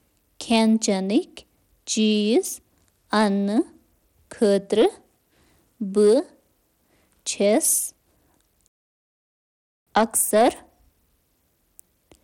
چھُس بہٕ چھُس کم از کم